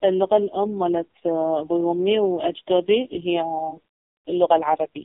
اللغة الام مالت ابوي وامي واجدادي اهي اللغة العربية